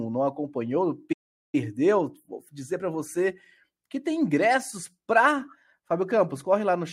não acompanhou, perdeu, vou dizer para você que tem ingressos para. Fábio Campos, corre lá no